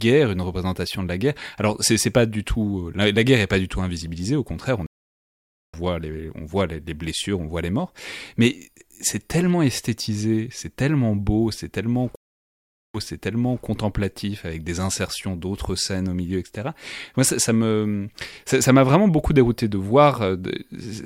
guerre, une représentation de la guerre. Alors, c'est pas du tout. Euh, la, guerre est pas du tout invisibilisée, au contraire, on voit les, on voit les blessures, on voit les morts. Mais c'est tellement esthétisé, c'est tellement beau, c'est tellement contemplatif avec des insertions d'autres scènes au milieu, etc. Moi, ça, me, ça, m'a vraiment beaucoup dérouté de voir. Euh,